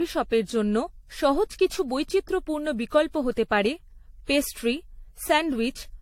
শপের জন্য সহজ কিছু বৈচিত্র্যপূর্ণ বিকল্প হতে পারে পেস্ট্রি, স্যান্ডউইচ